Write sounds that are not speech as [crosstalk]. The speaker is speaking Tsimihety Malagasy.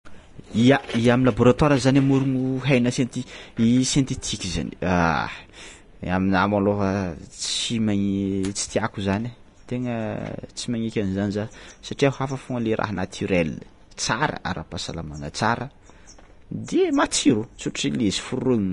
Ya [noise] i am'labôratoara zany amôrogno hena senti- i sentetiky zany, ahhh aminahy malôha tsy magni- tsy tiàko zany tegna tsy magnaiky an'zany za satria hafa fao le raha naturel, tsara ara-pasalamagna tsara de matsiro tsy ôhatry le izy foronina